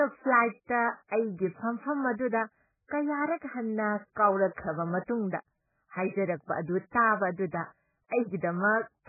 ꯐ꯭ꯂꯥꯏꯠꯇ ꯑꯩꯒꯤ ꯐꯝꯐꯝ ꯑꯗꯨꯗ ꯀꯌꯥꯔꯛ ꯍꯟꯅ ꯀꯥꯎꯔꯛꯈ꯭ꯔꯕ ꯃꯇꯨꯡꯗ ꯍꯥꯏꯖꯔꯛꯄ ꯑꯗꯨ ꯇꯥꯕ ꯑꯗꯨꯗ ꯑꯩꯒꯤꯗꯃꯛꯇ